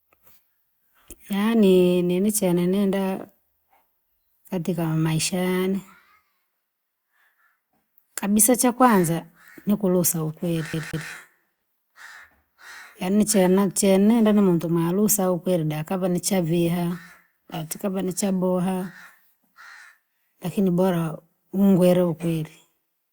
Yaani ninichena nenda katika maisha yane. Kabisa cha kwanza, nikulusa ukweli, yaani chenachena nenda muntu maalusa ukweli daka vana via. Tukavana cha mboa, lakini bora umungwele ukweli,